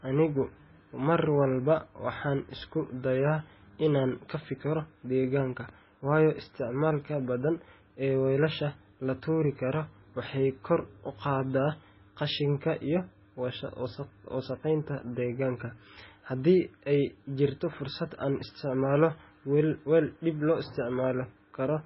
anigu mar walba waxaan isku dayaa inaan ka fikiro deegaanka, waayo isticmaalka badan ee weelasha la tuuri karo waxay kor u qaadaa qashinka iyo wasakheynta deegaanka. Haddii ay jirto fursad aan ku isticmaalo weel dib loo isticmaali karo